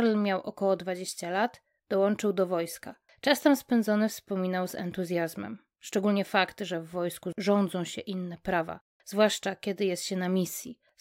miał około 20 lat, dołączył do wojska. Czas tam spędzony wspominał z entuzjazmem. Szczególnie fakt, że w wojsku rządzą się inne prawa zwłaszcza kiedy jest się na misji.